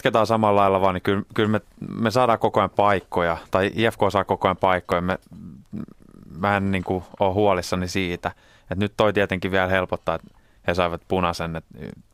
jatketaan samalla lailla vaan, niin kyllä, kyllä me, me saadaan koko ajan paikkoja, tai IFK saa koko ajan paikkoja. Me, mä en niin kuin, ole huolissani siitä. Et nyt toi tietenkin vielä helpottaa, että he saivat punaisen, että